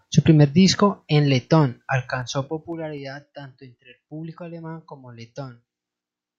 Su primer disco, en letón, alcanzó popularidad tanto entre el público alemán como letón.